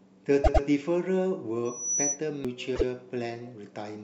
the deferral will better match future planned retirements